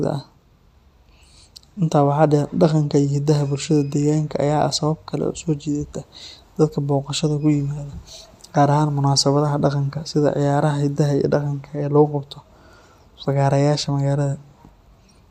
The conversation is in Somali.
ah. Intaa waxaa dheer, dhaqanka iyo hiddaha bulshada deegaanka ayaa ah sabab kale oo soo jiidata dadka booqashada ku yimaada, gaar ahaan munaasabadaha dhaqanka sida ciyaaraha hidaha iyo dhaqanka ee lagu qabto fagaarayaasha magaalada.